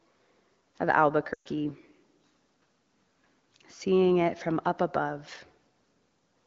of Albuquerque, seeing it from up above.